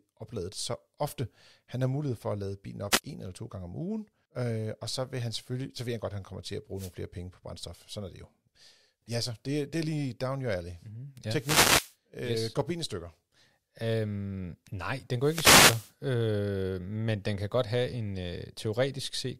opladet så ofte. Han har mulighed for at lade bilen op en eller to gange om ugen, øh, og så vil han selvfølgelig, så vil han godt, at han kommer til at bruge nogle flere penge på brændstof. Sådan er det jo. Ja, så det, det er lige down your alley. Mm-hmm, ja. Teknik. Øh, yes. Går bilen i stykker? Øhm, nej, den går ikke i stykker, øh, men den kan godt have en, øh, teoretisk set